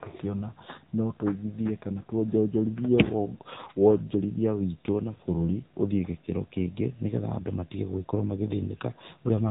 tũkĩona no tũigithie kana twonjonjorithie wonjoria witũ na bũrũri ũthiĩ gĩkĩro kĩngĩ nĩgetha andũ matige gũkorwo magĩthĩnĩka ũrĩa